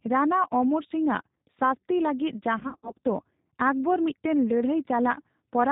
ᱨᱟᱱᱟ ᱚᱢᱚᱨ ᱥᱤᱝ ᱟᱜ ᱥᱟᱥᱛᱤ ᱞᱟᱹᱜᱤᱫ ᱡᱟᱦᱟ ᱚᱠᱛᱚ ᱟᱠᱵᱚᱨ ᱢᱤᱫᱴᱟᱝ ᱞᱟᱹᱲᱦᱟᱹᱭ ᱪᱟᱞᱟᱜ